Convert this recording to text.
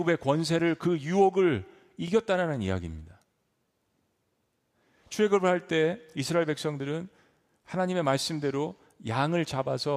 애굽의 권세를 그 유혹을 이겼다라는 이야기입니다. 출애굽을 할 때 이스라엘 백성들은 하나님의 말씀대로 양을 잡아서